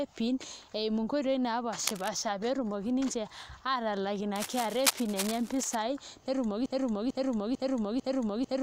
pin, eimu nkoitoi napashipasha petumoki ninche atalak ina kra pin enye mpisai, netumoki